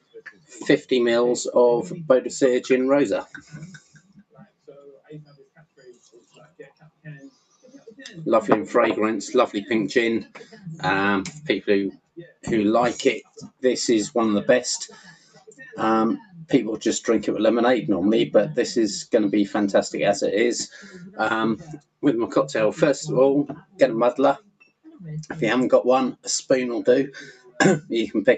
mils of Boadicea Gin Rosa. Lovely in fragrance, lovely pink gin. Um, for people who, who like it, this is one of the best. Um, people just drink it with lemonade normally, but this is going to be fantastic as it is. Um, with my cocktail, first of all, get a muddler. If you haven't got one, a spoon will do. you can pick